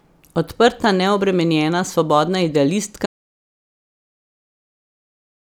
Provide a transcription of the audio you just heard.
Odprta, neobremenjena, svobodna idealistka,